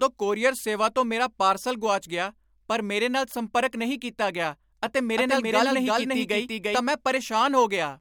Courier ਸੇਵਾ ਤੋਂ ਮੇਰਾ ਪਾਰਸਲ ਗੁਆਚ ਗਿਆ , ਪਰ ਮੇਰੇ ਨਾਲ ਸੰਪਰਕ ਨਹੀਂ ਕੀਤਾ ਗਿਆ ਅਤੇ ਮੇਰੇ ਨਾਲ ਗੱਲ ਨਹੀਂ ਕੀਤੀ ਗਈ, ਤਾਂ ਮੈਂ ਪਰੇਸ਼ਾਨ ਹੋ ਗਿਆ।